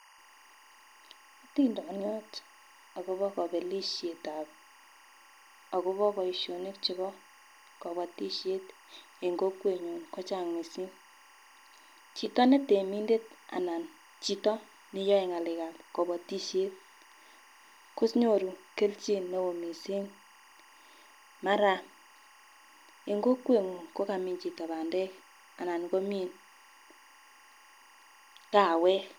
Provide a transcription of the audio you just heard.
Otindoniot akobo kobelishetab akobo boishonik chebo kobotishet en kokwenyun kochang missing, chito netemindet ana chito neyoe ngalekab kobotishet konyoru keljin neo missing mara en kokwenguny kokamin chito pandek anan komin kawek